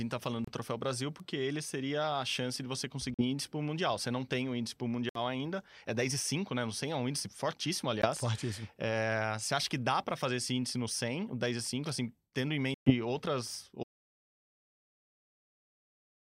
gente tá falando do Troféu Brasil porque ele seria a chance de você conseguir índice pro Mundial. Você não tem o índice pro Mundial ainda, é 10 e 5, né? No 100 é um índice fortíssimo, aliás. Fortíssimo. É, você acha que dá para fazer esse índice no 100, o 10 e 5, assim, tendo em mente outras, outros